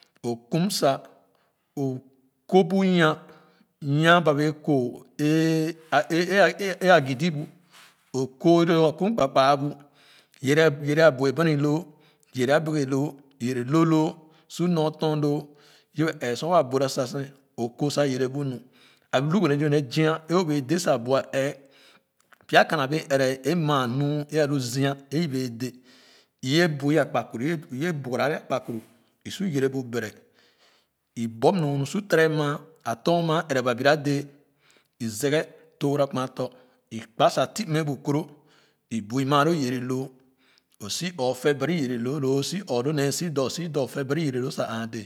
o kum sa o kor bu yan yan ba wee kor ẽ a gidi bu o kor loo akuni kpakpa bugere a bue bani loo yere abeke lo yɛrɛ lõ loo su nor tor loo yebe ɛɛ sor waa buira sa sen o kor sa yere bu no a nu gbene zii é wɛɛ dé sa bua ɛɛ puya kana bee ɛrɛ a maa nu é alu zia é i bee dé iye bui akpakumu iye bugara nee akpakpuru isu yere bu bere i bu nuu nu sor tere maa ɛreba bira dee i zeeghe tuura kuma tɔ i kpa sa to mme bu koro i bui maalo yere lo o si ɔɔ tɛ bari yere loo lo nee sɔ dɔ sɔ dɔ sa fe bari yere nu sa aa dee